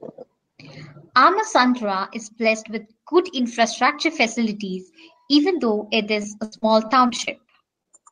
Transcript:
Ammasandra is blessed with good infrastructure facilities even though it is a small township.